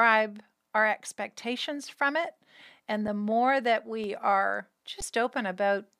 our expectations from it. And the more that we are just open about,